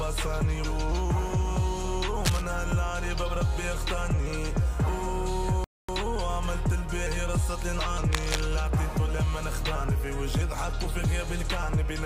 بصاني من هالعريبة بربي اختاني بالكعني بين